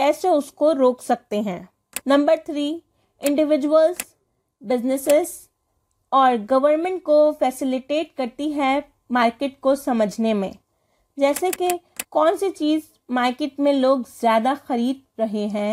कैसे उसको रोक सकते हैं नंबर थ्री इंडिविजुअल्स बिजनेसेस और गवर्नमेंट को फैसिलिटेट करती है मार्केट को समझने में जैसे कि कौन सी चीज़ मार्केट में लोग ज़्यादा ख़रीद रहे हैं